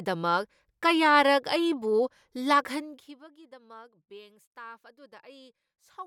ꯀꯌꯥꯔꯛ ꯑꯩꯕꯨ ꯂꯥꯛꯍꯟꯈꯤꯕꯒꯤꯗꯃꯛ ꯕꯦꯡꯛ ꯁ꯭ꯇꯥꯐ ꯑꯗꯨꯗ ꯑꯩ